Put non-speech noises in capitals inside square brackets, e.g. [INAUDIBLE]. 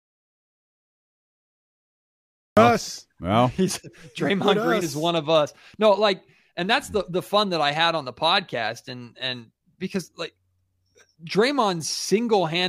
wore well, us. Well, [LAUGHS] he's Draymond he Green us. is one of us. No, like, and that's the the fun that I had on the podcast, and and because like Draymond single